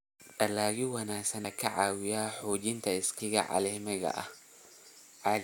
Dalagyo wanaagsan ayaa ka caawiya xoojinta iskaashiga caalamiga ah.